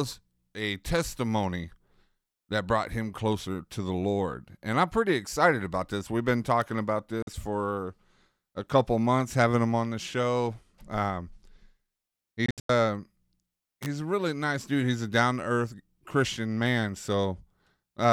us a testimony that brought him closer to the Lord. And I'm pretty excited about this. We've been talking about this for a couple months, having him on the show. Um, he's a he's a really nice dude. He's a down to earth Christian man, so uh,